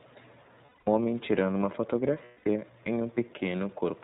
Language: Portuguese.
homem tirando uma fotografia em um pequeno corpo